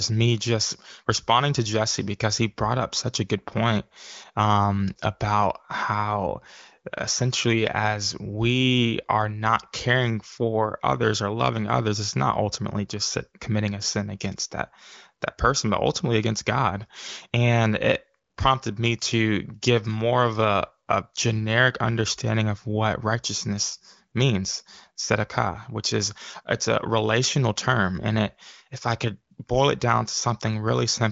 is me just responding to Jesse because he brought up such a good point um, about how essentially as we are not caring for others or loving others it's not ultimately just committing a sin against that that person but ultimately against god and it prompted me to give more of a, a generic understanding of what righteousness means tzedakah, which is it's a relational term, and it if I could boil it down to something really simple,